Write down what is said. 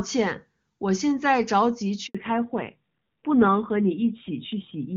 歉，我现在着急去开会，不能和你一起去洗衣